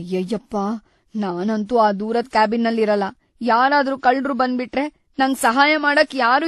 ಅಯ್ಯಯ್ಯಪ್ಪ! ನಾನಂತೂ ಆ ದೂರದ್ ಕ್ಯಾಬಿನ್ನಲ್ ಇರಲ್ಲ, ಯಾರಾದ್ರೂ ಕಳ್ರು ಬಂದ್ಬಿಟ್ರೆ ನಂಗ್ ಸಹಾಯ ಮಾಡಕ್ ಯಾರೂ